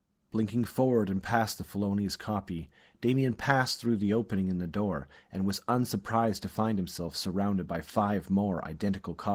Blinking forward and past the felonious copy, Damien passed through the opening in the door and was unsurprised to find himself surrounded by five more identical